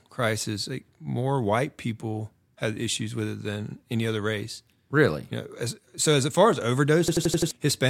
crisis, like more white people had issues with it than any other race. Really? You know, as, so as far as overdoses,